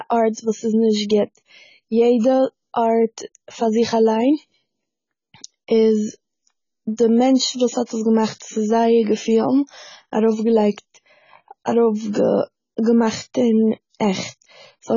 ארט וואס איז נישט גוט, יעדער ארט פאר זיך אליין איז, די מענטש וואס האט עס געמאכט - ס'איז זייער געפילן ארויפגע-מאכט אין עכט, סו,